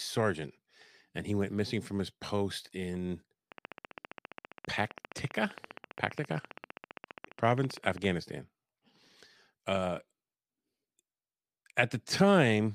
sergeant, and he went missing from his post in Paktika, Paktika province, Afghanistan. Uh, at the time,